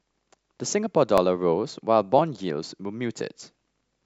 the Singapore dollar rose while bond yields were muted